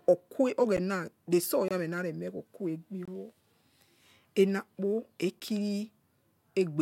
kiri ogjena itso lamie kre mieokuegbeyo ale kpo aikeai aigbe